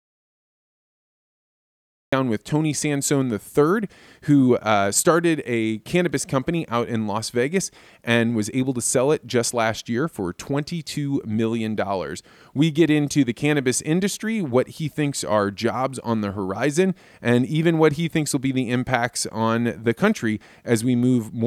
down with Tony Sansone III, who uh, started a cannabis company out in Las Vegas and was able to sell it just last year for $22 million. We get into the cannabis industry, what he thinks are jobs on the horizon, and even and what he thinks will be the impacts on the country as we move more